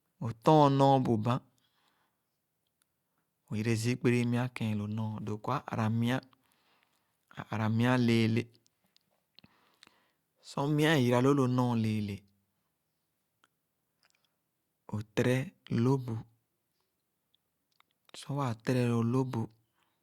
O-tõn õ nɔɔ bu bãn, õ-yere gii kpiri mya keen lo nɔɔ dõõ kɔr ã ara-mya, ara-mya lẽẽlè. Sor mya è yira loo lo nɔɔ lẽẽlẽ, o-tere lob bu, sor waa tere lo